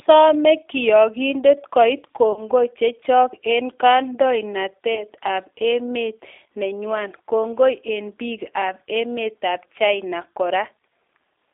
"Asome kiyaakiindet koiit kongoi chechok en kandoindet ab emet neng'wang' , kongoi en biik ab emetab China koraa"